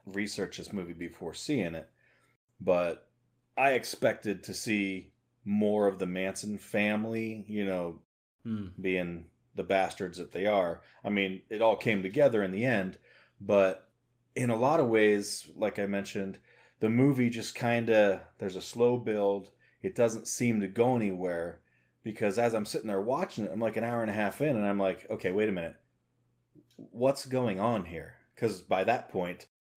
research this movie before seeing it, but I expected to see more of the Manson family, you know, mm. being the bastards that they are. I mean, it all came together in the end, but in a lot of ways, like I mentioned, the movie just kind of there's a slow build. It doesn't seem to go anywhere because as I'm sitting there watching it, I'm like an hour and a half in, and I'm like, okay, wait a minute, what's going on here? Because by that point,